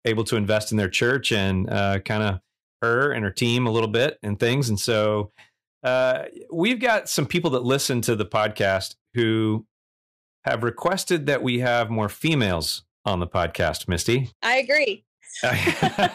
able to invest in their church and uh, kind of her and her team a little bit and things. And so uh, we've got some people that listen to the podcast who have requested that we have more females on the podcast, Misty. I agree.